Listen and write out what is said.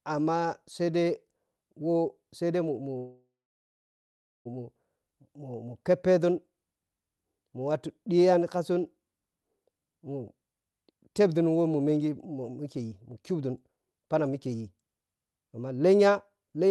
amma saidai wo si dai wo mu-mu-mu-mu khep pheȝun mu wattu ɗhi yan kaȝun mu teep ȝun wɛ mu mengi mami ke yi ma khupȝun phanang mike yi amma lenya